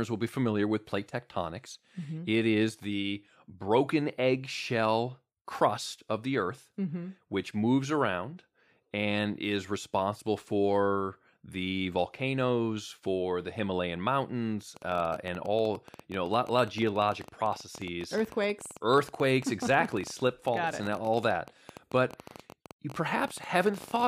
will be familiar with plate tectonics. Mm-hmm. It is the broken egg shell crust of the earth, mm-hmm. which moves around and is responsible for the volcanoes, for the Himalayan mountains, uh, and all, you know, a lot, a lot of geologic processes. Earthquakes. Earthquakes, exactly. slip faults and all that. But you perhaps haven't thought